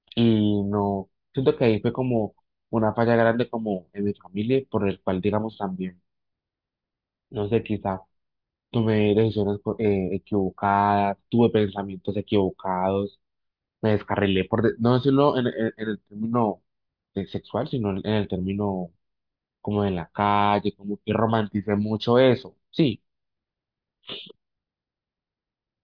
Y no, siento que ahí fue como una falla grande como en mi familia, por el cual, digamos, también, no sé, quizá tomé decisiones co- eh, equivocadas, tuve pensamientos equivocados, me descarrilé, por de- no decirlo en, en- en el término eh, sexual, sino en, en el término como de la calle, como que romanticé mucho eso. Sí,